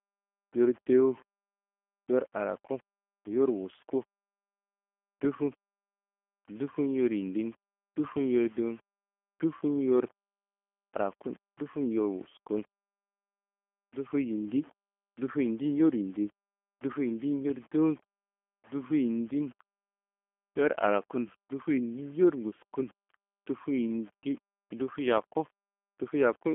yor dewu, yor araku, yor wusku, dufu, dufu n yor yindi n, dufu n yor dewu n, dufu n yor araku n, dufu n yor wusku n, dufu yindi, dufu yindi n yor yindi n, dufu yindi n yor dewu n, dufu yindi n yor araku n, dufu yindi n yor wusku n, dufu yindi, dufu yakku, dufu yakku